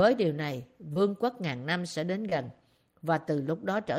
Với điều này, vương quốc ngàn năm sẽ đến gần và từ lúc đó trở